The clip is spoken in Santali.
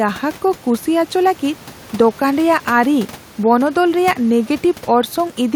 ᱜᱟᱦᱟᱠ ᱠᱚ ᱠᱩᱥᱤ ᱟᱪᱚ ᱞᱟᱹᱜᱤᱫ ᱫᱳᱠᱟᱱ ᱨᱮᱭᱟᱜ ᱟᱹᱨᱤ ᱵᱚᱱᱚᱫᱚᱞ ᱨᱮᱭᱟᱜ ᱱᱮᱜᱮᱴᱤᱵᱷ ᱚᱨᱥᱚᱝ ᱤᱫᱤ